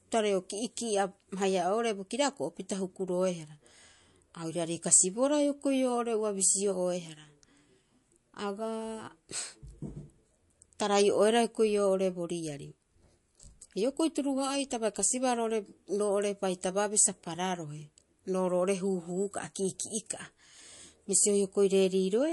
tareo ki'iki'i haia oo'ore bokirako'a pita hukuroehara. A oiraarei kasibohara hiokoi oo'ore ua bisioe hara, agaa tarai'oehara hiokoi oo'ore bo riari. Hiokoi turuha'oi ta baikasibaa roo'ore roo'ore apaitabaabi pararohe, ro'roo'ore huuhuu ka'a kiikiika'a. Bisio hioko'i reriroea,